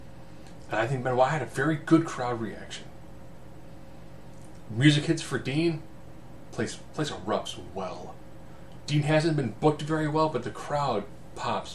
And I think Benoit had a very good crowd reaction. Music hits for Dean, plays place erupts well. Dean hasn't been booked very well, but the crowd pops